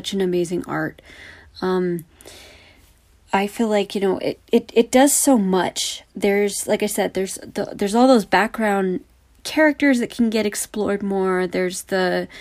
an amazing art. Um, I feel like you know it, it it does so much. There's like I said, there's the, there's all those background characters that can get explored more. There's the